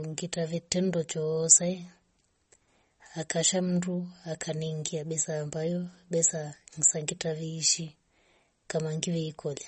ngitavetre ngangndo choose akasha mndu akaninggia besa. besa amabayo ngisangitisha vee ishi kama ngeve ikolya